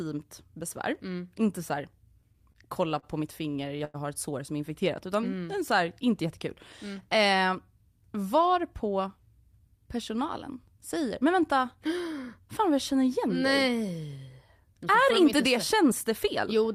intimt besvär. Mm. Inte så här, kolla på mitt finger, jag har ett sår som är infekterat. Utan mm. den så inte jättekul. Mm. Eh, var på personalen säger, men vänta, fan vad jag känner igen dig. Nej. Är inte det tjänstefel? Jo,